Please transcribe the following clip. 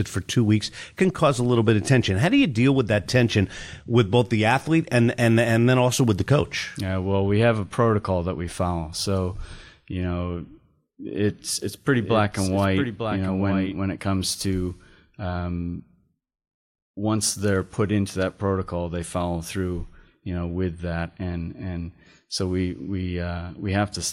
for two weeks." can cause a little bit of tension. How do you deal with that tension with both the athlete and and and then also with the coach? Yeah, well, we have a protocol that we follow, so you know, it's it's pretty black and white. You know, when when it comes to um, once they're put into that protocol, they follow through, you know, with that, and and so we we uh, we have to